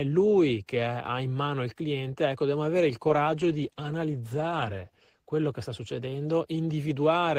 lui che ha in mano il cliente ecco dobbiamo avere il coraggio di analizzare quello che sta succedendo, individuare